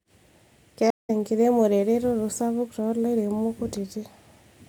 Keeta enkiremore eretoto sapuk too lairemok kutiti